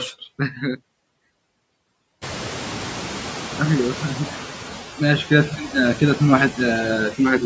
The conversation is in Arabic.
ايوه ماشي كده اتنين- آه، كده 2 1 2 1